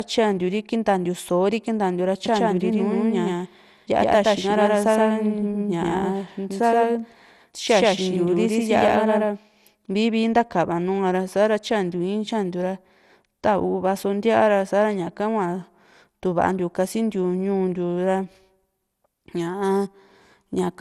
tyantiu ri kintantiu soori kintantiu ra tyantiu ri nu yá´a taxi ka´ra sa ña sa xaxintiu ri si yá´a ka´ra vii vii ntakava nua ra sa´ra tynatiu ii´n tyantiu ra ta u´va so ntiara sa´ra ñaka hua tuvantiu kasintiu ñuu ntiu ra ñaa ñaka